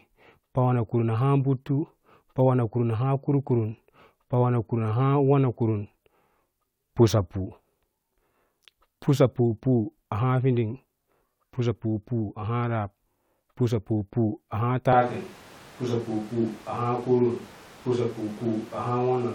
pawanakurum ahǎǎ butu, pawanakurum ahǎǎ kurkurun pawanakurum ahǎǎ wonan pusapu, pusapu pu ahǎǎ fiding, pusapu pu ahǎǎ rab, pusapu pu ahǎǎ tatən pusapu pu ahǎǎ kurum, pusapu pu ahǎǎ wonon